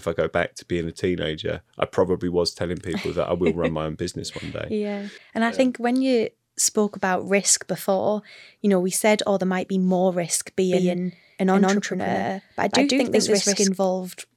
if I go back to being a teenager, I probably was telling people that I will run my own business one day. Yeah, and I think when you spoke about risk before, you know, we said, oh, there might be more risk being an intrapreneur, but I do think there's risk involved